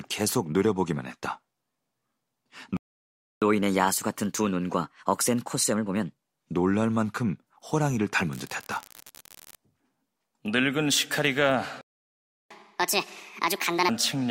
계속 노려보기만 했다. 노인의 야수 같은 두 눈과 억센 콧셈을 보면 놀랄 만큼 호랑이를 닮은 듯했다. 늙은 시카리가 어찌 아주 간단한 책략에